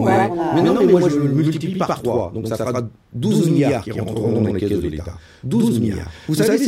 hein, qu'on a. Mais non, mais moi je me multiplie par 3, donc ça fera 12 milliards qui rentreront dans les caisses de l'État. 12 milliards. Vous savez,